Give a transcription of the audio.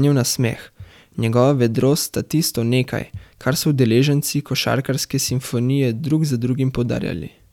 nasmeh, njegova vedrost sta tisto nekaj, kar so udeleženci Košarkarske simfonije drug za drugim poudarjali.